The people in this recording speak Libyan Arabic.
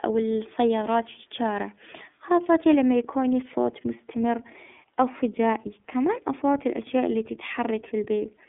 وبكى الصغار اه زعجني هلبا اه حتى الصوت العالي بتاع